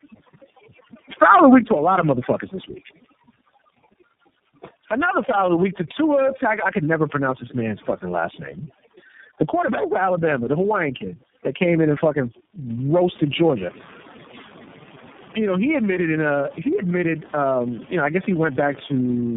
Foul of the week to a lot of motherfuckers this week. Another foul of the week to Tua Tag. I can never pronounce this man's fucking last name. The quarterback for Alabama, the Hawaiian kid that came in and fucking roasted Georgia you know, he admitted in a he admitted, um, you know, I guess he went back to